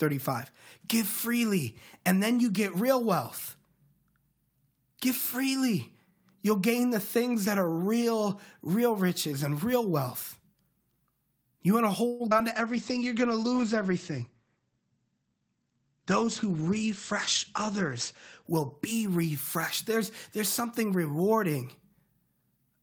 35. Give freely, and then you get real wealth. Give freely. You'll gain the things that are real, real riches and real wealth. You want to hold on to everything, you're going to lose everything. Those who refresh others will be refreshed. There's, there's something rewarding